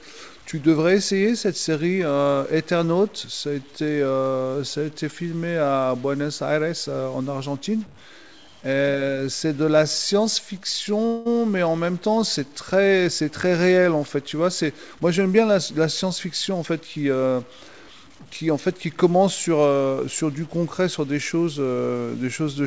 Tu devrais essayer cette série euh, Eternaut. Ça a été, euh, ça a été filmé à Buenos Aires, euh, en Argentine. Euh, c'est de la science-fiction, mais en même temps, c'est très, c'est très réel en fait. Tu vois, c'est moi j'aime bien la, la science-fiction en fait qui, euh, qui en fait qui commence sur euh, sur du concret, sur des choses, euh, des choses